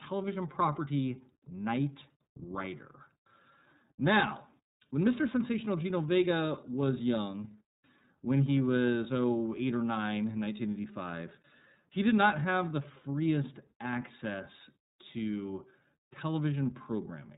television property Knight Rider. Now, when Mr. Sensational Gino Vega was young, when he was, oh, eight or nine in 1985, he did not have the freest access to television programming.